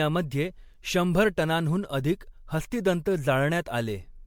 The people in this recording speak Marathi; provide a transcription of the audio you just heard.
केनियामध्ये, शंभर टनांहून अधिक हस्तिदंत जाळण्यात आले.